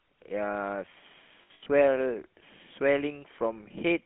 ya swell swelling from head